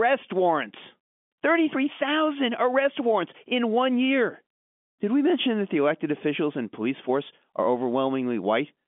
arrest warrants. 33,000 arrest warrants in one year. Did we mention that the elected officials and police force are overwhelmingly white,